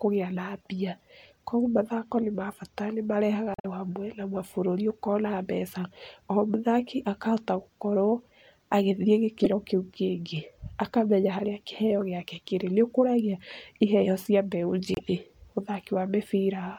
kũgĩa na mbia. Koguo mathako nĩ ma bata nĩ marehaga andũ hamwe na bũrũri ũkona mbeca, oho mũthaki akahota gũkorwo agĩthiĩ gĩkĩro kĩu kĩngĩ akamenya harĩa kĩheo gĩake kĩrĩ. Nĩ ũkũragia iheo cia mbeũ njĩthĩ. Ũthaki wa mĩbira